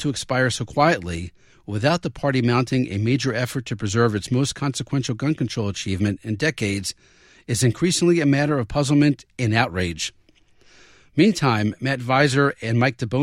to expire so quietly without the party mounting a major effort to preserve its most consequential gun control achievement in decades is increasingly a matter of puzzlement and outrage. Meantime, Matt Viser and Mike DeBonis